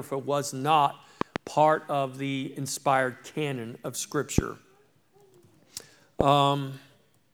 was not part of the inspired canon of Scripture. Um,